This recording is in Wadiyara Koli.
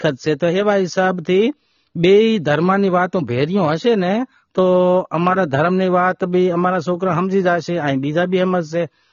کراں سیئاں، چمکہ کرکیٹ ہیک شونق سئے شونق